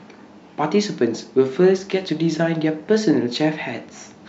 participants will first get to design their personal chef hats